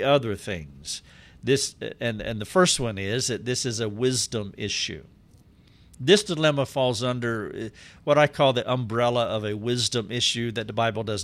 other things. This and and the first one is that this is a wisdom issue. This dilemma falls under uh, what I call the umbrella of a wisdom issue that the Bible does